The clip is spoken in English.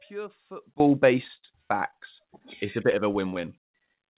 pure football based facts. It's a bit of a win-win.